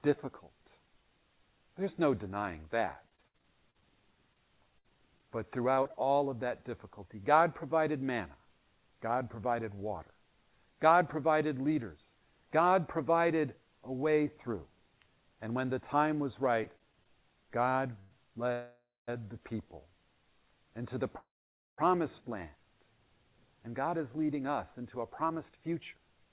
difficult. There's no denying that. But throughout all of that difficulty, God provided manna God provided water. God provided leaders. God provided a way through. And when the time was right, God led the people into the promised land. And God is leading us into a promised future,